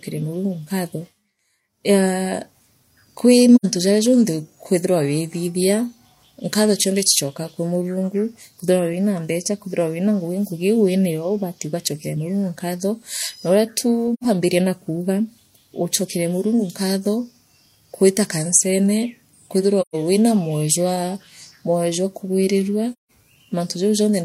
Murungu nkatho eeya kwi mantu jaria jonthe ukithirwa wiithithia nkatho chionthe chichokaa kwi Murungu kwithirwa wira mbecha kwithirwa wira ngugi ngugiu winio ubati ugachookeria Murungu nkaatho ouria tu mpambiririe raa kuuga guu chokeria Murungu nkatho gwita kanisene kwithirwa wiina moyo jwa moyo jwa kugwirirua mantu jau jonthe